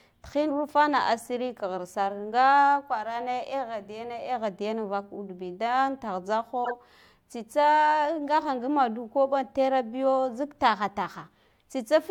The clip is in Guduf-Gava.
tihin rufana ashiri ka ghir sar nga kwarane egha diyene vak o udbi da tah tzak huw tsitsa nga gha ngimadu kaɓa tera ɓiyo zik taha taha tsitsa